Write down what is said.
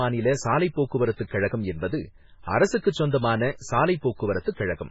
மாநில சாலைப் போக்குவரத்துக் கழகம் என்பது அரசுக்குச் சொந்தமான சாலைப் போக்குவரத்துக் கழகம்.